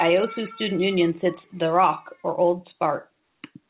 Iosue Student Union sits The Rock or Old Spart.